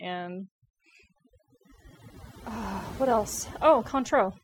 and uh, what else? Oh, Cointreau.